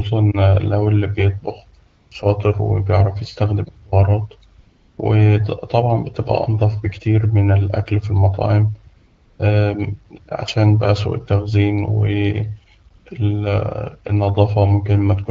لو اللي بيطبخ شاطر، وبيعرف يستخدم البهارات و و طبعاً بتبقى أنضف بكتير من الأكل في المطاعم، عشان بقى سوء التخزين والنضافة ممكن متبقاش